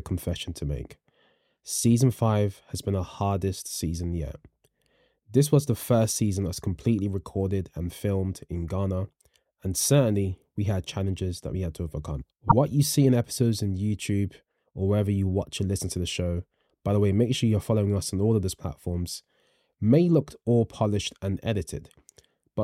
confession to make. Season five has been our hardest season yet. This was the first season that's completely recorded and filmed in Ghana, and certainly we had challenges that we had to overcome. What you see in episodes on YouTube or wherever you watch or listen to the show, by the way, make sure you're following us on all of those platforms, may look all polished and edited but